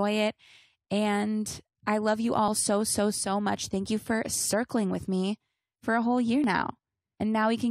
it. And I love you all so, so, so much. Thank you for circling with me for a whole year now. And now we can